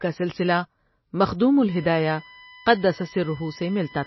کا سلسلہ مخدوم الہدایہ قدس سٗرہ سے ملتا